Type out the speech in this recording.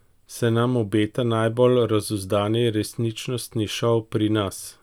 Se nam obeta najbolj razuzdani resničnostni šov pri nas?